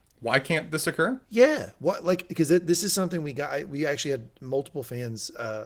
Why can't this occur? Yeah. What like because this is something we got. We actually had multiple fans uh,